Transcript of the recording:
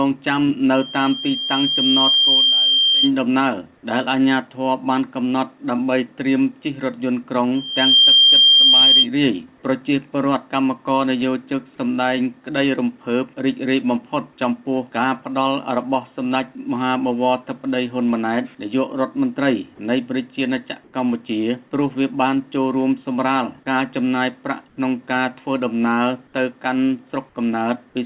ង់ចាំនៅតាមទីតាំងចំណតគោលដៅចេញដំណើរ។ដែលអាជ្ញាធរបានកំណត់ដើម្បីត្រៀមជិះរថយន្តក្រុងទាំងទឹកចិត្តសบายរីករាយប្រជាពលរដ្ឋកម្មករនយោជកសម្ដែងក្តីរំភើបរីករាយបំផុតចំពោះការផ្ដល់របស់សម្ដេចមហាបវរធិបតីហ៊ុនម៉ាណែតនាយករដ្ឋមន្ត្រីនៃប្រជាណាចក្រកម្ពុជាព្រោះវាបានចូលរួមសម្រាលការចំណាយប្រាក់ក្នុងការធ្វើដំណើរទៅកាន់ស្រុកកំណើតពិ